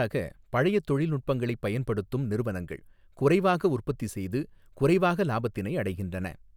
பழையத்தொழில் நுட்பங்களைப் பயன்படுத்தும் நிறுவனங்கள் குறைவாக உற்பத்தி செய்து குறைவாக இலாபத்தினை அடைகின்றன.